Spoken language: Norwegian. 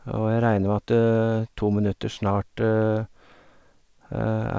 Og jeg regner med at to minutter snart er